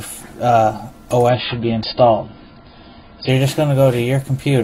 uh, OS should be installed. So you're just going to go to your computer.